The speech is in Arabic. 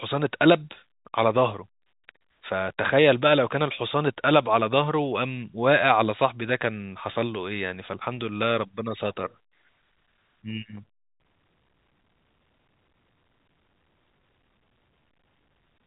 الحصان اتقلب على ظهره فتخيل بقى لو كان الحصان اتقلب على ظهره وقام واقع على صاحبي ده كان حصل له ايه يعني فالحمد لله ربنا ستر مم.